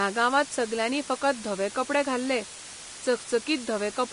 गांवांत सगल्यांनी फकत धवे कपडे घाल्ले, चकचकीतधवे कपडे.